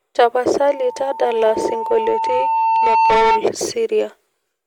tapasali tadala singolioitin le paul siria